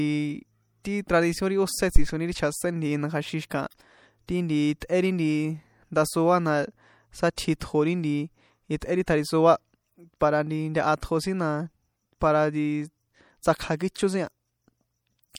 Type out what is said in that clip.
ti tradicio ri ósé tsixroni ti chjaseni ntihi na kja̱xin xi̱kaha ti nti tꞌé ri nti ndasoa na sátji tjo ri nti itꞌé ri tjarisoa para nti taha tjo sin na para nti tsakja kícho sin a